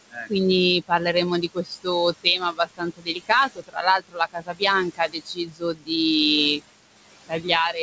Ecco. Quindi parleremo di questo tema abbastanza delicato. Tra l'altro la Casa Bianca ha deciso di tagliare